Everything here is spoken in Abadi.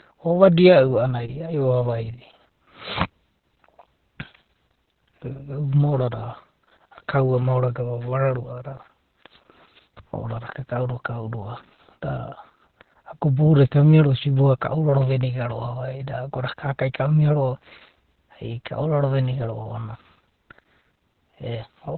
vo vaivai da, anana asia roa’va vo vadia u a’anana ai vaivai da. E’u maora da a’adada akau va maora gava, vava raro da akau da kau do. Da ago da bou dada kamia roa’va siboga ka ouraro veniga roa’va be, i’i dada ago da ka’ka kamia ka ouraro veniga roa’va.